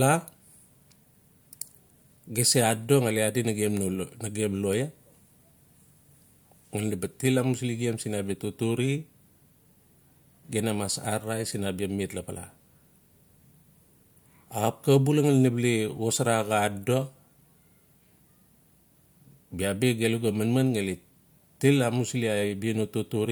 gem se adodo ngalu adi nagem no. nagem lawyer ngali naba tiln amusili gem siin abalatotore. Gem na mas ararai siin abala met lapala. Axap xabula ngali naba le xosara xaa adodo bia bi gelu ga no totore